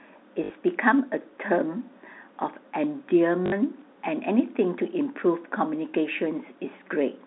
it's become A term of endearment and anything to improve communications is great